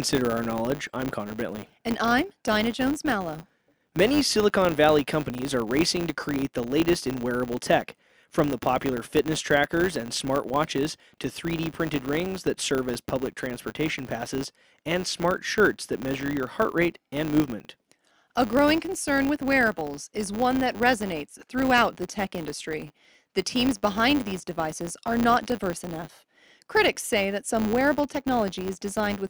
Consider Our Knowledge. I'm Connor Bentley. And I'm Dinah Jones Mallow. Many Silicon Valley companies are racing to create the latest in wearable tech, from the popular fitness trackers and smart watches to 3D printed rings that serve as public transportation passes and smart shirts that measure your heart rate and movement. A growing concern with wearables is one that resonates throughout the tech industry. The teams behind these devices are not diverse enough. Critics say that some wearable technology is designed with